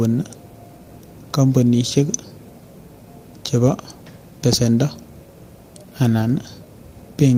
komounishek chebo besendo anan